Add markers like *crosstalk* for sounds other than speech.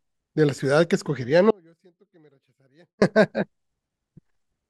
de la ciudad que escogería, ¿no? *laughs*